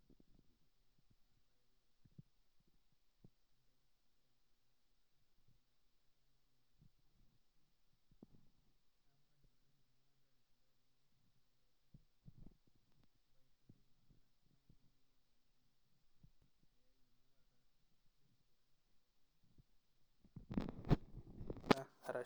arashu